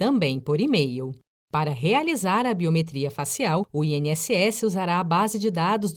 também por e-mail. Para realizar a biometria facial, o INSS usará a base de dados do